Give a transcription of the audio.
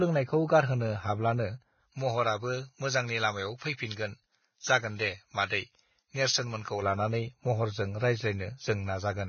लोंनायखौ गारहोनो हाब्लानो महराबो मोजांनि लामायाव फैफिनगोन जागोनदे मादै नेर्सोन मोनखौ लानानै महरजों रायज्लायनो जों नाजागोन